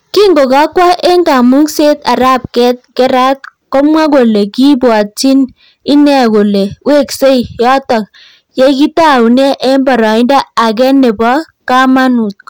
Kingokakwoo eng kamung'isiet arap Gerrat komwa kolee kiibwatyiin inee kolee weksee yatok yekitaunee eng paraindo Agee neboo kamanuut